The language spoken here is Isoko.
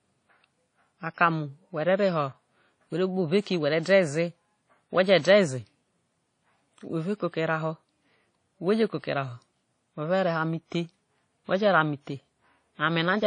kamu where kpobo eki where dee zee wheve koko erae ho whe je koko erea ho whe ure ro ame the ama na je